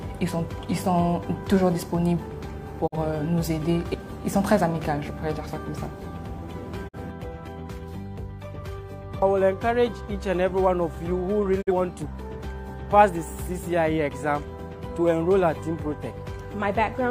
ils sont, ils sont toujours disponibles pour euh, nous aider. Ils sont très amicaux, je pourrais dire ça comme ça. I will encourage each and every one of you who really want to pass the CCIE exam to enroll at Team Protect. My background